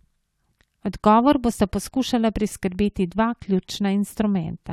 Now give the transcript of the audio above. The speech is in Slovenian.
Odgovor bosta poskušala priskrbeti dva ključna instrumenta.